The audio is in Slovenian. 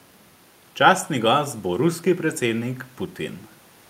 Častni gost bo ruski predsednik Putin.